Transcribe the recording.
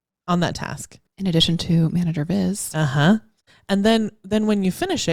on that task. In addition to manager viz. Uh-huh. And then then when you finish it,